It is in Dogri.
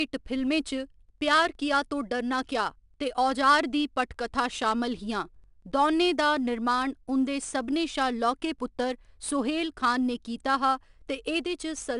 हिट फिल्में च 'प्यार किया तो डरना क्या' ‌ ते 'औजार' दी पटकथा शामल हियां, दौनें दा निर्माण उं'दे सभनें शा लौह्‌‌‌के पुत्तर सोहेल खान ने कीता हा ते एह्‌‌‌दे च